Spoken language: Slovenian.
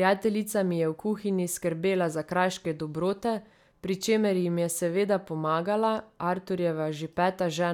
prijateljicami je v kuhinji skrbela za kraške dobrote, pri čemer jim je seveda pomagala Arturjeva že peta